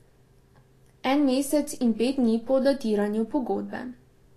En mesec in pet dni po datiranju pogodbe.